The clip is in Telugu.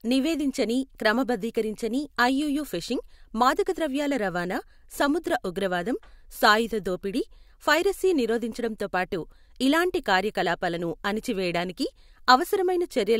నివేదించని క్రమబద్ధీకరించని ఐయూయూ ఫిషింగ్, మాదక ద్రవ్యాల రవాణా, సముద్ర ఉగ్రవాదం, సాయుధ దోపిడీ, పైరసీ నిరోధించడంతో పాటు ఇలాంటి కార్యకలాపాలను అణచి వేయడానికి అవసరమైన చర్యలను